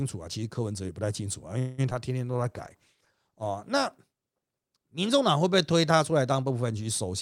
楚啊。其实柯文哲也不太清楚啊，因为他天天都在改。哦，那民众党会不会推他出来当部分区？首